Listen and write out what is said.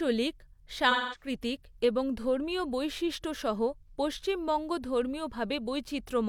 আঞ্চলিক, সাংস্কৃতিক এবং ধর্মীয় বৈশিষ্ট্য সহ পশ্চিমবঙ্গ ধর্মীয়ভাবে বৈচিত্র্যময়।